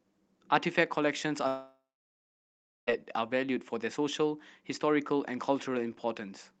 artefact collections are that are valued for their social historical and cultural importance